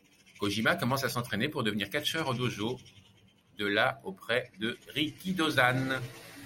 Kojima commence à s'entrainer pour devenir catcheur au dojo de la auprès de Rikidōzan.